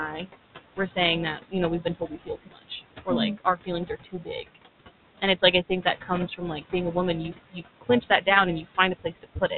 I were saying that you know we've been told we feel too much, or mm-hmm. like our feelings are too big and it's like i think that comes from like being a woman you you clinch that down and you find a place to put it